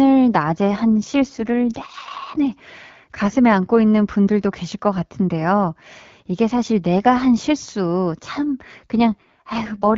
오늘 낮에 한 실수를 내내 가슴에 안고 있는 분들도 계실 것 같은데요. 이게 사실 내가 한 실수 참 그냥 아휴,